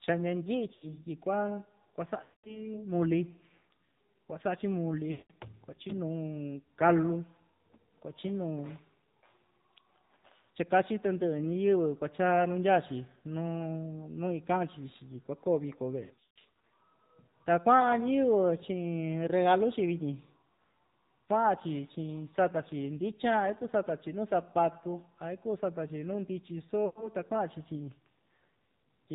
chaꞌndya ndɨꞌɨ‑chi tyi kua kuasaꞌa‑chi muli kuasaꞌa‑chi muli kuachinu kalu kuachinu cha kachi tɨndɨꞌɨ ñiyɨvɨ kuachaa nundyaa‑chi nuu nuu ikaꞌa‑chi chi‑chi tyi kuakoo viko veꞌe‑chi ta kuaꞌan ñiyɨvɨ chiꞌin regalu‑chi vityin kuaꞌan‑chi chiꞌin sata‑chi ndichan a ikuu sata‑chi nuu zapatu a ikuu sata‑chi nuu ndichi soo ta kuaꞌa‑chi chiꞌin tyi